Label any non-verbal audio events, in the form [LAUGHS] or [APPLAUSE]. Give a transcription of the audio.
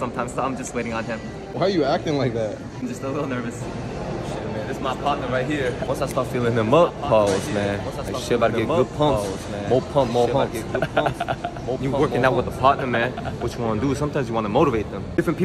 sometimes, so I'm just waiting on him. Why are you acting like that? I'm just a little nervous. Shit, man, this is my partner right here. Once I start feeling him up, pause, man. Like, shit, about to get good pumps. More pump, more humps. [LAUGHS] you working out with a partner, man, what you want to do is sometimes you want to motivate them. Different